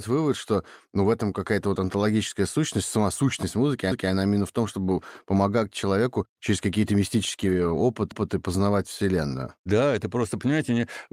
вывод, что ну, в этом какая-то вот онтологическая сущность, сама сущность музыки, она именно в том, чтобы помогать человеку через какие-то мистические опыты познавать Вселенную? Да, это просто, понимаете, не...